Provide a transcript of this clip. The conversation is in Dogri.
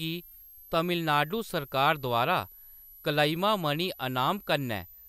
गी तमिलनाडु सरकार द्वारा कलईमामणि अनाम कन्नै